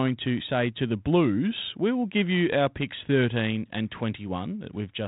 to say to the Blues, we will give you our picks 13 and 21 that we've